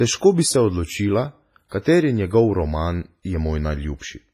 Težko bi se odločila, kateri njegov roman je moj najljubši.